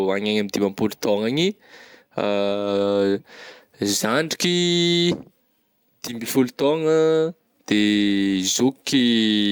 agny amin'ny dimapolo tôgna agny zandriky dimy amby folo tôgna de zokiky